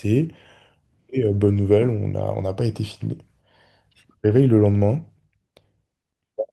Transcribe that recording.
Et euh, bonne nouvelle, on a, on n'a pas été filmé. Je me réveille le lendemain,